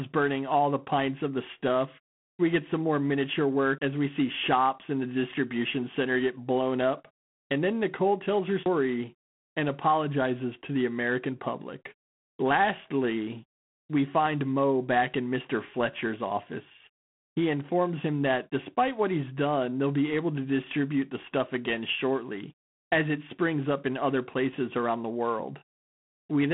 burning all the pints of the stuff. We get some more miniature work as we see shops in the distribution center get blown up. And then Nicole tells her story and apologizes to the American public. Lastly, we find Mo back in Mr. Fletcher's office. He informs him that despite what he's done, they'll be able to distribute the stuff again shortly, as it springs up in other places around the world. We